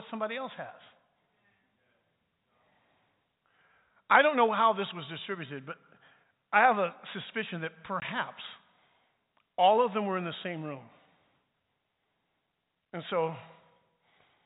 somebody else has. I don't know how this was distributed, but I have a suspicion that perhaps all of them were in the same room. And so